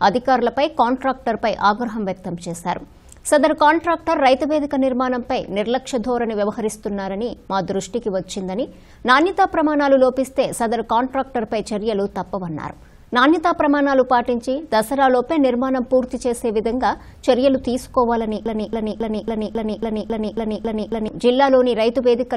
అధికారులపై కాంట్రాక్టర్పై ఆగ్రహం వ్యక్తం చేశారు సదరు కాంట్రాక్టర్ రైతు వేదిక నిర్మాణంపై నిర్లక్ష్య ధోరణి వ్యవహరిస్తున్నారని మా దృష్టికి వచ్చిందని నాణ్యతా ప్రమాణాలు లోపిస్తే సదరు కాంట్రాక్టర్పై చర్యలు తప్పవన్నారు నాణ్యతా ప్రమాణాలు పాటించి దసరాలోపే నిర్మాణం పూర్తి చేసే విధంగా చర్యలు తీసుకోవాలని జిల్లాలోని రైతు వేదికలు